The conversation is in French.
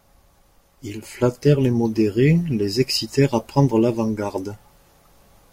Ils flattèrent les modérés, les excitèrent à prendre l'avant-garde.